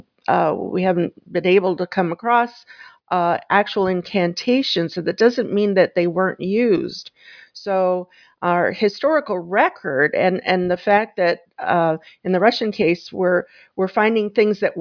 uh, we haven't been able to come across uh, actual incantations. So that doesn't mean that they weren't used. So our historical record and and the fact that uh, in the Russian case we're we're finding things that